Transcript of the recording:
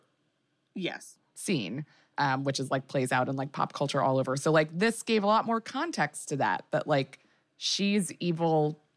Yes. Scene, um, which is like plays out in like pop culture all over. So like this gave a lot more context to that. That like she's evil